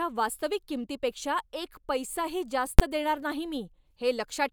वास्तविक किंमतीपेक्षा एक पैसाही जास्त देणार नाही मी! हे लक्षात